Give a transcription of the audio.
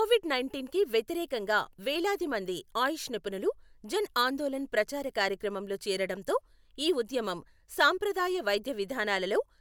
Covid nineteen కి వ్యతిరేకంగా వేలాది మంది ఆయుష్ నిపుణులు జన్ ఆందోలణ్ ప్రచార కార్యక్రమంలో చేరడంతో, ఈ ఉద్యమం సాంప్రదాయ వైద్య విధానాలలో